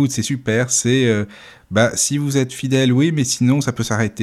c'est super. C'est, bah, si vous êtes fidèle, oui, mais sinon, ça peut s'arrêter.